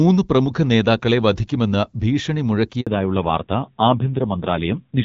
മൂന്നു പ്രമുഖ നേതാക്കളെ വധിക്കുമെന്ന് ഭീഷണി മുഴക്കിയതായുള്ള വാർത്ത ആഭ്യന്തര മന്ത്രാലയം